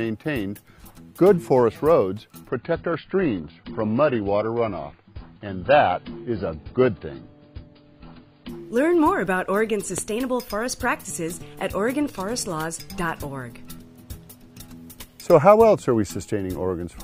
maintained, good forest roads protect our streams from muddy water runoff. And that is a good thing. Learn more about Oregon's sustainable forest practices at OregonForestLaws.org. So how else are we sustaining Oregon's